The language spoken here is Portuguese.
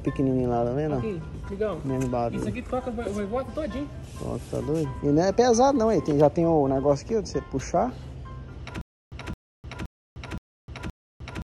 pequenininho lá, tá vendo? Aqui, ligão. Mesmo barulho. Isso aqui toca o voivota todinho. Toca, tá doido? E não é pesado, não, aí. Tem, já tem o negócio aqui, ó, de você puxar.